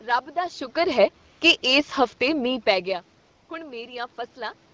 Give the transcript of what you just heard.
ਰੱਬ ਦਾ ਸ਼ੁਕਰ ਹੈ ਕੀ ਇਸ ਹਫ਼ਤੇ ਮੀਂਹ ਪੈ ਗਿਆ। ਹੁਣ ਮੇਰੀਆਂ ਫ਼ਸਲਾਂ